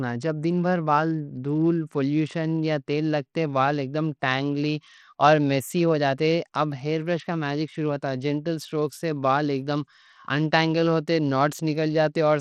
دن بھر بال دھول، پولیوشن یا تیل لگتے، بال اکدم ٹینگلی اور میسی ہو جاتے۔ اب ہیر برش کا ماجک شروع ہوتا۔ جنٹل اسٹروک سے بال اکدم انٹینگل ہوتے، ناٹس نکل جاتے اور